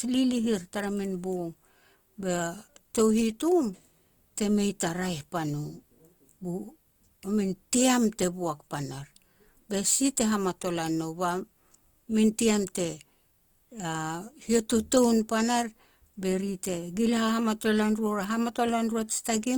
lilih ir tara min bong, ba tou hitom te mei ta raeh pan u, bu min tiam te boak pan ar. Be si te hamatolan nou ba min tiam te, a hiatotoun pan ar be ri te ngil hahamatolan ro, hamatolan ro a ji tagim